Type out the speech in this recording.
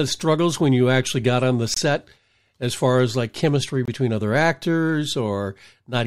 of struggles when you actually got on the set, as far as like chemistry between other actors or not